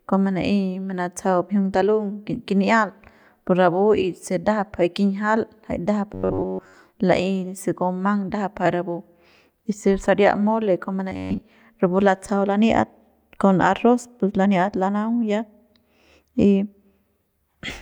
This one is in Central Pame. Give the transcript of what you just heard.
kua mana'ey manatsajau mjiung talung kini'ial pu rapu y se ndajap jay kinjial jay ndajap rapu la'ey se kua bumang ndajap jay rapu y se saria mole kua mana'ey rapu latsajau laniat con arroz pus laniat lanaung ya y